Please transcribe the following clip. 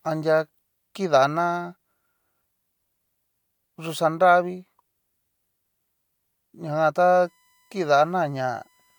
anria kidana yuxa nravii, ñajan ta kidana ñá